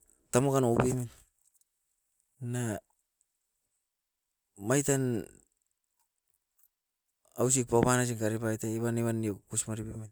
tamukan oupin na maitan ausik kopanaisin karipait e evan evan niokosmare paunim.